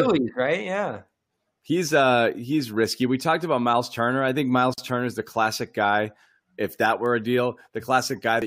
he, right? Yeah. He's uh he's risky. We talked about Miles Turner. I think Miles Turner is the classic guy. If that were a deal, the classic guy that